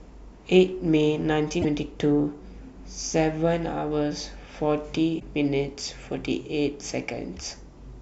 eight May nineteen twenty two seven hours forty minutes forty eight Seconds